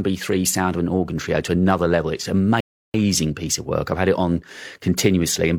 B3 sound of an organ trio to another level. It's an amazing piece of work. I've had it on continuously and